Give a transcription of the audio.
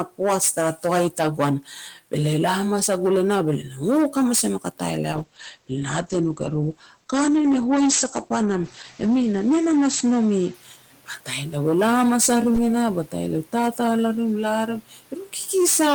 poaj tara toai tagoan. Be lia la hamas a gul e nah be lia na ngok hamas e nouk a taheleau, be lia na hat e nouk e ru, "Kanen e hois hakap a nam, emi na nen hamas nomi." Ba taheleau e la hamas a rim e nah, ba taheleau e tatal a rim, la rim, e ru kikisal